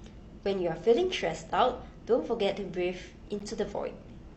when you are feeling stressed out don't forget to breathe into the void